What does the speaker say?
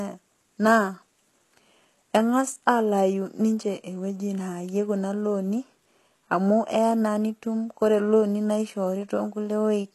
naa kengas alayu ninche ewueji nayayie kunalooni amu eya naa nitum kore looni naishori tonkulie wuejitin